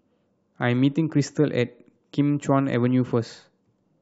I am meeting Crystal at Kim Chuan Avenue first